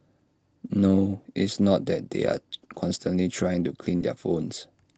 no it's not that they are constantly trying to clean their phones